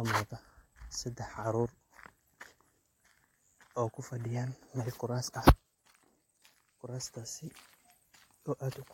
kamuqdah sedax carur oo kufadiyan kurasta. Kurastasi oo ad